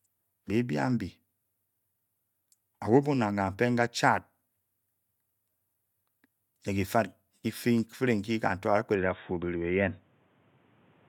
bebia mbe a-who bun na ka pke